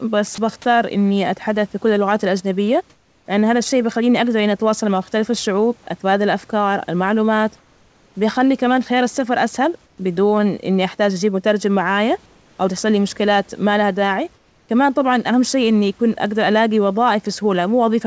بس بختار إني أتحدث في كل اللغات الأجنبية، لأن هذا الشي بخليني أجدر إني أتواصل مع مختلف الشعوب، أتبادل أفكار، المعلومات. بخلي كمان خيار السفر أسهل، بدون إني أحتاج أجيب مترجم معايا، أو تحصلي، مشكلات، ما لها داعي، كمان طبعا أهم شي إنه يكون أقدر ألاقي وظائف بسهولة مو وظيفة